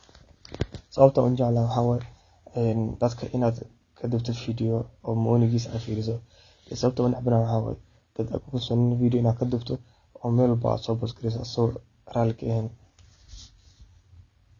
Sababta aan u jeclahay waxaa waay, dadka in aad kadubto video oo maonigisa aad firiso. Sababta aan u nacbinaahay waxaa waay, dad aad ku kalsooniin in aad kadubto oo meel walbo aad soo postingireyso asigoo raali ka ahayn.